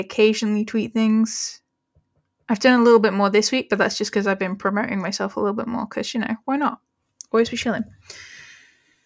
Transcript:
occasionally tweet things. I've done a little bit more this week, but that's just because I've been promoting myself a little bit more. Because you know, why not? Always be chilling.